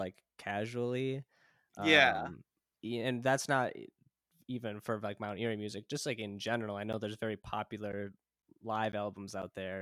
like casually. Yeah. Um, and that's not even for like Mount Eerie music, just like in general. I know there's very popular live albums out there,